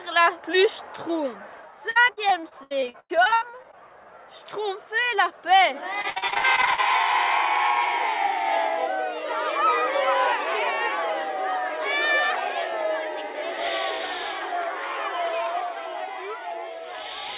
la plus schtroumpf. Cinquième C comme schtroumpfer la paix.